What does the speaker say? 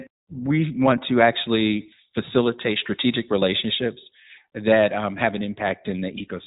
we want to actually facilitate strategic relationships that um, have an impact in the